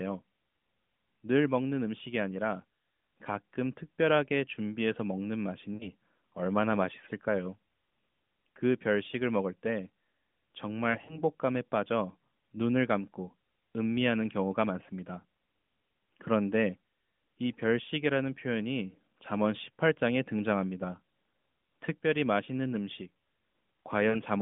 늘 먹는 음식이 아니라 가끔 특별하게 준비해서 먹는 맛이니 얼마나 맛있을까요? 그 별식을 먹을 때 정말 행복감에 빠져 눈을 감고 음미하는 경우가 많습니다. 그런데 이 별식이라는 표현이 잠언 18장에 등장합니다. 특별히 맛있는 음식. 과연